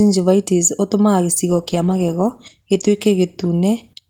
gingivitis ũtũmaga gĩcango kĩa magego gĩtuĩke gĩtune